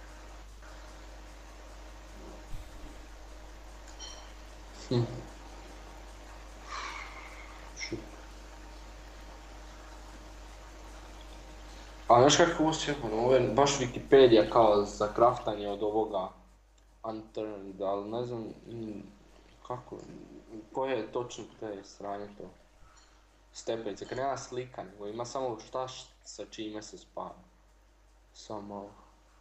Hm. Šup. A znaš kako ono, ovo je baš Wikipedia kao za kraftanje od ovoga Unturned, ali ne znam kako, koje je točno te sranje to stepenice, kad nema slika, nego ima samo šta sa čime se spava. Samo